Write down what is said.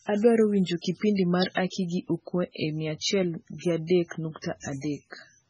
adwaro winjo kipindi mar aki gi ukwe e mia achiel gi adek nukta adek